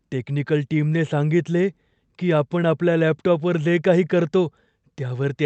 technical टीमने सांगितले की आपण आपल्या लॅपटॉपवर जे काही करतो, त्यावर